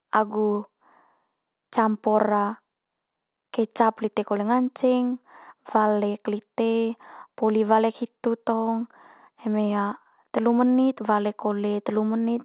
agu campur kecap lite kole nganceng, walek lite poli walek hitu tong, eme telu menit walek kole, telu menit